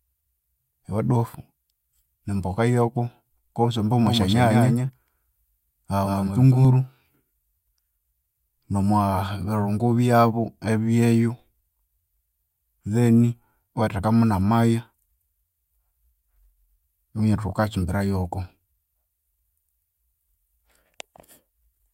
wadofu yemboka yoko, wukatsumba yomosyanyanya, omwabithunguru, nomwa birungu byabu ebyeyu then iwathekamu na maya, iwaminya wuthi wukatsumbira yoko.